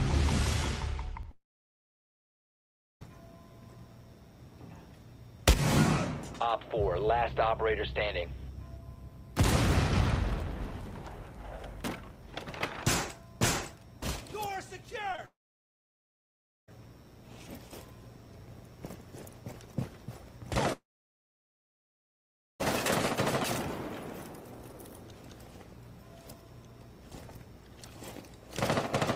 Top 4, last operator standing.